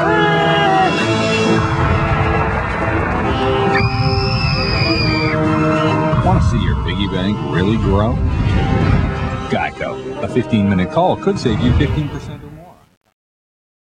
to see your piggy bank really grow? Geico. A 15 minute call could save you 15% or more on car insurance.